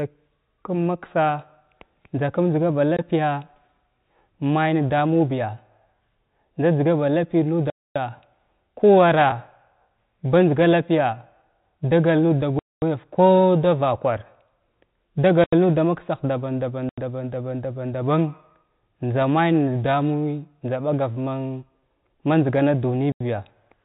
njzakum maksa njzakum njzga ba lapiya may damul biya njza njzga lapiya dagal nuda dagyar ko davakwar dagal nud dama ksah daɓan daɓan daɓan daɓan njza may damu bagar man ma njzgana dunuɓiya